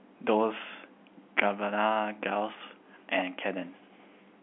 Dolce Gabbana Dells and Canon